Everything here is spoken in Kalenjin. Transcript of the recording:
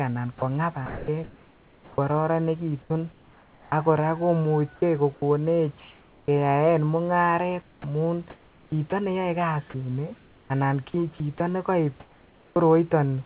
anan konga bandek ko kororonekitun ak kora komuche kokonech keyaen mung'aret amun chito neyoe kasini anan chito nekoib koroiton